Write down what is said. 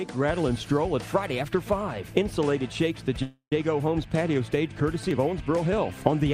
shake, rattle, and stroll at Friday after 5. Insulated shakes the Jagoe Homes patio stage courtesy of Owensboro Health. On the